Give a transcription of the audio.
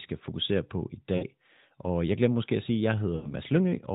skal fokusere på i dag. Og jeg glemmer måske at sige, at jeg hedder Mads Lyngø,